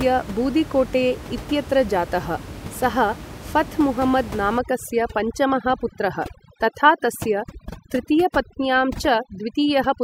बूदिकोटे इत्यत्र जातः, सः ऴथ् मुहम्मद् नामकस्य पञ्चमः पुत्रः, तथा तस्य तृतीयपत्न्यां च द्वितीयः